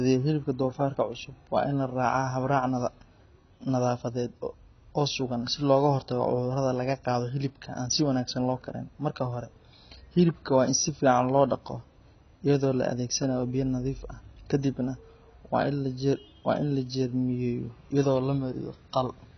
hilibka dofarka cusub, waa in la raacaa hab-raac nadaafadeed oo sugan si looga hortago cudurrada laga qaado hilibka aan si wanaagsan loo karin. Marka hore, hilibka waa in si fiican loo dhaqo iyadoo la adeegsanayo biyo nadiif ah. Kadibna waa in la jeermiyeeyo iyadoo la mariyo khal,